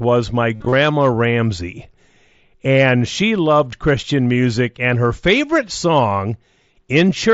was my grandma Ramsey and she loved Christian music, and her favorite song in